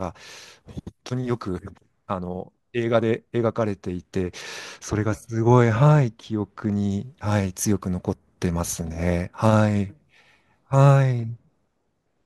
が本当によくあの映画で描かれていてそれがすごい、はい、記憶に、はい、強く残ってますね。はい。はい。